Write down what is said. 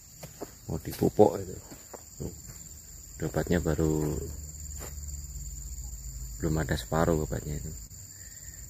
mau dipupuk itu babatnya baru belum ada separuh babatnya itu